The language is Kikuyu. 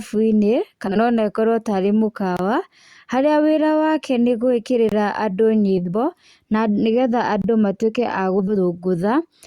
kĩrabu-inĩ kana ona ĩkorwo tarĩ mũkawa, harĩa wĩra wake nĩ gũĩkĩrĩra andũ nyĩmbo na nĩgetha andũ matuĩke a gũthũngũtha.